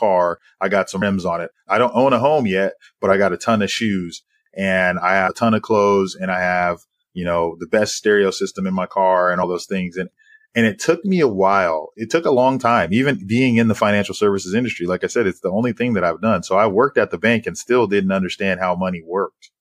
car. I got some rims on it. I don't own a home yet, but I got a ton of shoes and I have a ton of clothes and I have, you know, the best stereo system in my car and all those things. And and it took me a while. It took a long time, even being in the financial services industry. Like I said, it's the only thing that I've done. So I worked at the bank and still didn't understand how money worked.